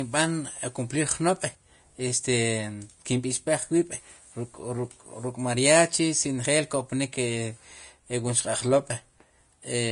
b'an kumplir jnob' kin b'ixb'ej wiib' ruk' maariachi si njel ko'pnik wu wxq'alob' e